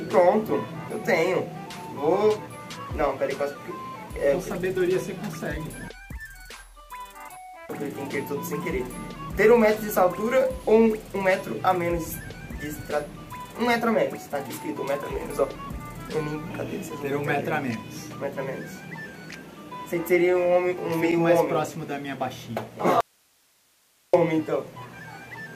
pronto. Eu tenho. Vou... Não, peraí, quase... É, Com sabedoria você consegue. Eu cliquei tudo sem querer. Ter um metro de altura ou um, um metro a menos de estra... Um metro a menos, tá aqui escrito um metro a menos, ó. Eu nem... Cadê? Vocês Ter um metro a menos. Um metro a menos. Você seria um homem, um meio mais homem. mais próximo da minha baixinha. homem, então.